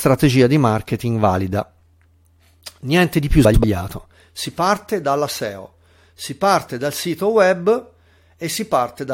strategia di marketing valida. Niente di più sbagliato. Si parte dalla SEO, si parte dal sito web e si parte